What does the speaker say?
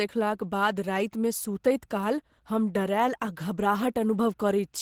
देखलाक बाद रातिमे सुतैत काल हम डेरायल आ घबराहट अनुभव करैत